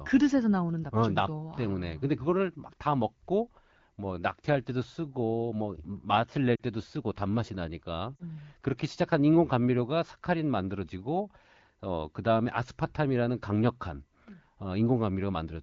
그릇에서 나오는 어, 납중도. 어, 납 때문에. 아... 근데 그거를 막 다 먹고 뭐 낙태할 때도 쓰고 뭐 맛을 낼 때도 쓰고 단맛이 나니까 음. 그렇게 시작한 인공 감미료가 사카린 만들어지고 어 그다음에 아스파탐이라는 강력한 어 인공 감미료가 만들었죠.